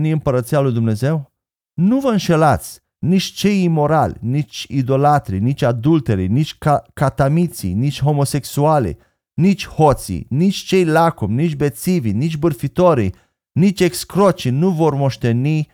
împărăția lui Dumnezeu? Nu vă înșelați, nici cei imorali, nici idolatri, nici adulteri, nici ca- catamiții, nici homosexuale, nici hoții, nici cei lacom, nici bețivi, nici bârfitorii, nici excrocii nu vor moșteni